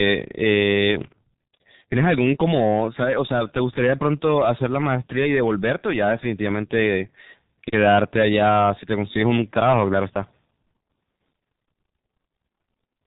eh, tienes algún como, ¿sabes? O sea, ¿te gustaría de pronto hacer la maestría y devolverte o ya definitivamente quedarte allá si te consigues un trabajo? Claro está.